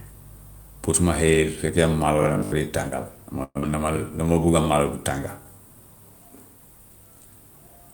pour su ma xëyee su fekkee la dama ko dee tàngal, xam nga man dama dama bugg maalo bu tànga.